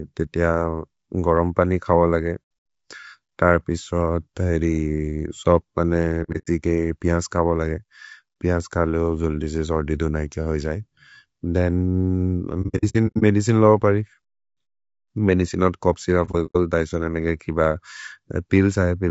ते तिअ गरम् पानि खव लगे। तर् पिश्वत्, तहेरि, सब् बने बेसिके पियस् खव लगे। पियस् खले जो जोल् दिसि सोर्दि धुनय् के होइ जये। दन्, मेदिचिने, मेदिचिने लव परि। मेदिचिने नोत् चोउघ् स्य्रुप् वेकोल्, तैसो नेमे के किब पिल् छहे पिल्